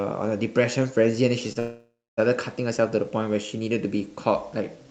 a on a depression frenzy and then she started cutting herself to the point where she needed to be called like